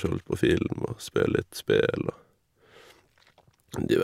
sjå litt på film og spille litt spill og